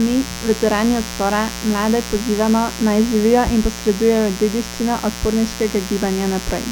Mi, veterani odpora, mlade pozivamo, naj živijo in posredujejo dediščino odporniškega gibanja naprej.